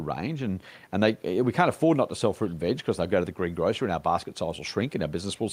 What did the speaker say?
range and, and they we can't afford not to sell fruit and veg because they'll go to the green grocer and our basket size will shrink and our business will